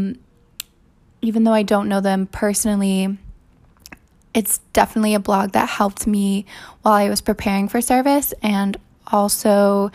even though I don't know them personally, it's definitely a blog that helped me while I was preparing for service. And also,